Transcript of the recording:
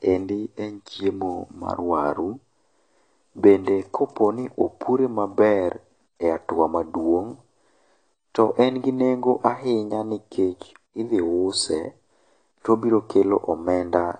endi en chiemo mar waru. Bende kopo ni opure maber e atua maduong' to en gi nengo ahinya nikech idhi use to obiro kelo omenda